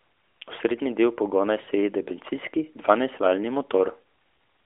Osrednji del pogona je seveda bencinski dvanajstvaljni motor.